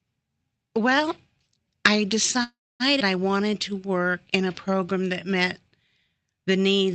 Well, I decided I wanted to work in a program that met the needs